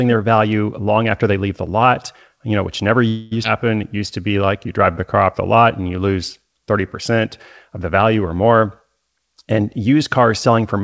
their value long after they leave the lot you know, which never used happen. It used to be like you drive the car off the lot and you lose 30% of the value or more. And used cars selling for